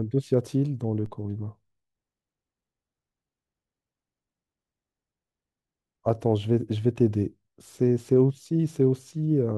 d'os y a-t-il dans le corps humain? Attends, je vais, je vais t'aider. C'est, c'est aussi, c'est aussi un,